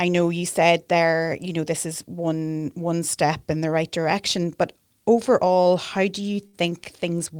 I know you said there, you know, this is one one step in the right direction, but overall, how do you think things